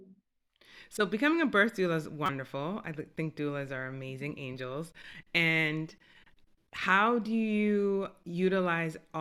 So becoming a birth doula is wonderful. I think doulas are amazing angels. And how do you utilize